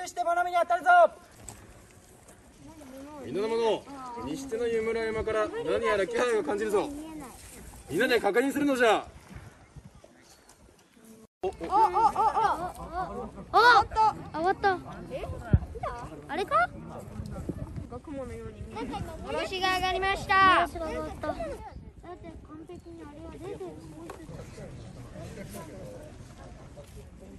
して物見に当たるぞ皆の者西手の湯村山から何やら気配を感じるぞみんなで確認するのじゃおおおおおおおおおおあれか雲のようにおえしが上がりましただって完璧にあれは出てる